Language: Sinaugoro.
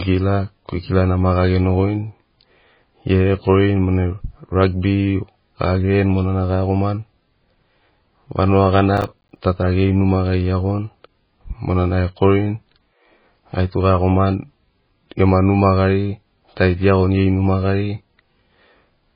kwikila, kwikilana ma gagenogoini gere ekorini monai ragbi agereni monana gaiagomani vanuga gana ta ta geri nua gari geiagoni monana ekorini gaitu gaiagomani gema numa gari tari tu geagoni geri numa gari